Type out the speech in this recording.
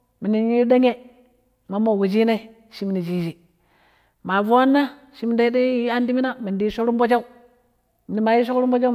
minyu dangeh mommo wuchina shi minu chishi. ma fonna shi minda yuwani ti mina minda iccho rumbo shau